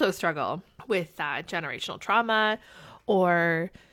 struggle with uh, generational trauma or